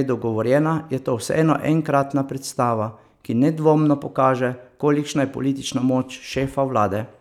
dogovorjena, je to vseeno enkratna predstava, ki nedvomno pokaže, kolikšna je politična moč šefa vlade.